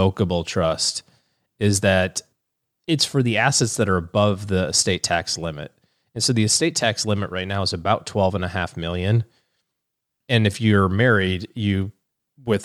trust is that it's for the assets that are above the estate tax limit. And so the estate tax limit right now is about twelve and a half million. And if you're married, you with